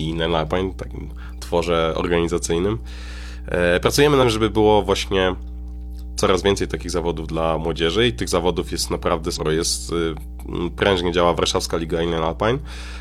Nenlapań, takim tworze organizacyjnym. E, pracujemy tym, żeby było właśnie coraz więcej takich zawodów dla młodzieży i tych zawodów jest naprawdę sporo. Jest y, prężnie działa Warszawska Liga Inland Alpine.